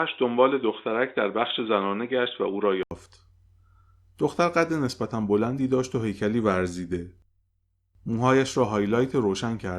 دنبال دخترک در بخش زنانه گشت و او را یافت دختر قد نسبتا بلندی داشت و هیکلی ورزیده موهایش را هایلایت روشن کرده